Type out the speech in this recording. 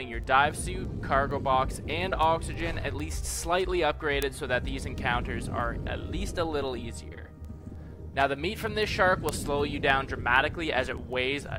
your dive suit, cargo box, and oxygen at least slightly upgraded so that these encounters are at least a little easier. Now the meat from this shark will slow you down dramatically as it weighs a